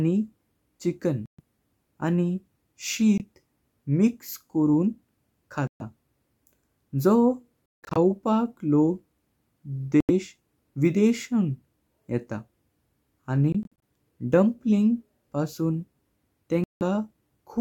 आणि चिकन आणि शिठ मिक्स करून खातात। जो खावपाक लोक देशाक विदेशून येता आणि दपलिंगां पासून तेंका